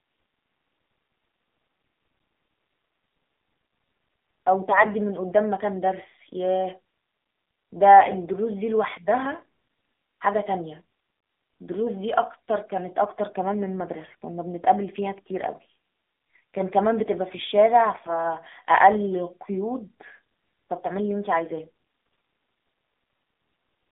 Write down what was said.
او تعدي من قدام مكان درس ياه ده الدروس دي لوحدها حاجه تانية الدروس دي اكتر كانت اكتر كمان من المدرسه كنا بنتقابل فيها كتير قوي كان كمان بتبقى في الشارع فاقل قيود فبتعملي اللي انت عايزاه